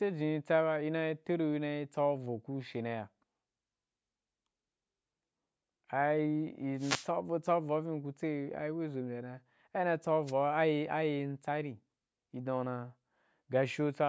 jim ku tsea ba inai tare gu, na tsau vo ku tsea ba ku she na ya ai m tsai vo, tsau vo vinni ku tse a we ʒo mbyai wai ai ina tsau voa aye tsai? I dan gashi u